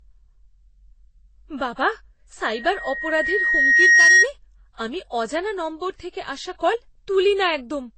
বাবাঃ, সাইবার অপরাধের হুমকির কারণে আমি অজানা নম্বর থেকে আসা কল তুলি না একদম।